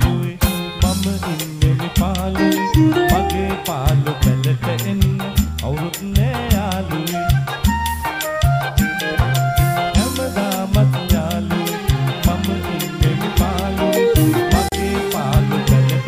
පාලු මගේ පාලු පැලට එන්න අවුරුත්